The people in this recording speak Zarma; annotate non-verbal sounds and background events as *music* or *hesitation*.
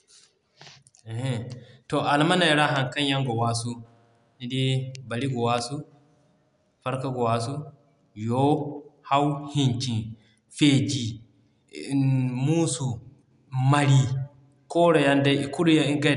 *hesitation* To Almaney ra haŋ kaŋ yaŋ ga waasu: Nidi Bari ga waasu, Farka ga waasu, Yoo, Haw, Hincin, Feeji *hesitation* Muusu, Mari, Kooroyaŋ day i kulu yaŋ ngey